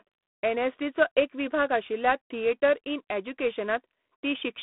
NSD. चो एक विभाग आशिल्ल्या थियेटर इन एज्युकेशनांत ती